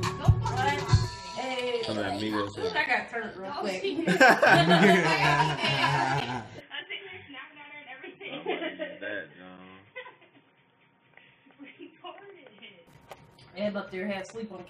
her real oh, quick. She I'm, taking her sitting here her and everything. Somebody's that, John. Retarded. Ed up there had sleep on the